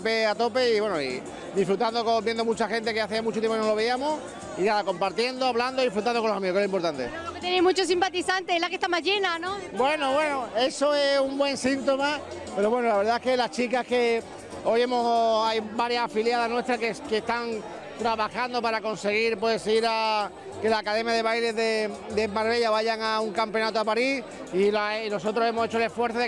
PP a tope y bueno, y disfrutando, viendo mucha gente que hace mucho tiempo no lo veíamos y nada, compartiendo, hablando disfrutando con los amigos, que es lo importante. que tenéis muchos simpatizantes, es la que está más llena, ¿no? Bueno, bueno, eso es un buen síntoma, pero bueno, la verdad es que las chicas que hoy hemos, hay varias afiliadas nuestras que, están trabajando para conseguir pues ir a que la Academia de Bailes de, de Marbella vayan a un campeonato a París y, nosotros hemos hecho el esfuerzo de